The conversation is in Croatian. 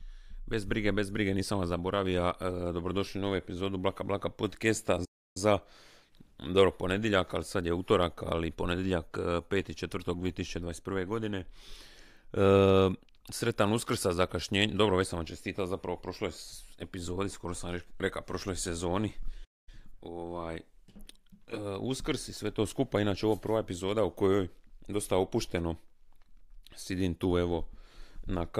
Bez brige, bez brige, nisam vas zaboravio. E, dobrodošli u novu epizodu Blaka Blaka podcasta za dobro ponedjeljak, ali sad je utorak, ali ponedjeljak 5.4.2021. E, godine. E, sretan uskrsa zakašnjenje. Dobro, već sam vam čestitao zapravo prošloj epizodi, skoro sam rekao prošloj sezoni. Ovaj, E, Uskrs i sve to skupa, inače ovo prva epizoda u kojoj dosta opušteno sidim tu evo na